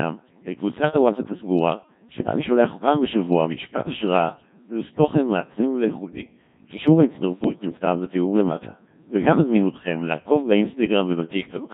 אל קבוצת הוואטסאפ הסגורה, שבה אני שולח פעם בשבוע משפט השראה, פלוס תוכן מעצים ואיכותי. קישור ההצטרפות נמצא בתיאור למטה. וגם מזמין אתכם לעקוב באינסטגרם ובטיקטוק,